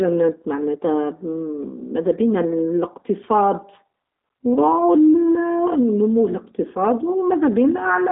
معناتا ماذا بينا الاقتصاد والنمو الاقتصاد وماذا بينا